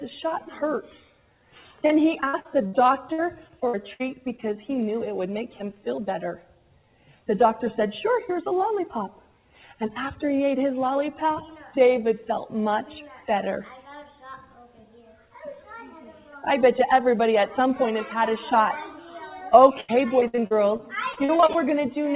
the shots hurt. Then he asked the doctor for a treat because he knew it would make him feel better. The doctor said, Sure, here's a lollipop. And after he ate his lollipop, David felt much better. I bet you everybody at some point has had a shot. Okay, boys and girls, you know what we're going to do